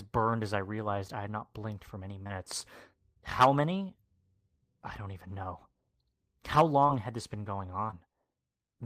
burned as I realized I had not blinked for many minutes. How many? I don't even know. How long had this been going on?